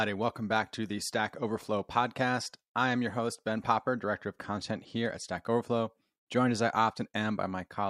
Welcome back to the Stack Overflow podcast. I am your host, Ben Popper, Director of Content here at Stack Overflow, joined as I often am by my colleague